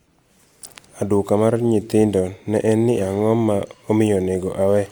Aduoka '' mar nyithindo ne en ni'ang'o ma omiyo onego awee?